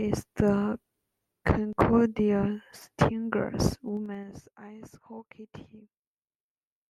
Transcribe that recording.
the Concordia Stingers' women's ice hockey team.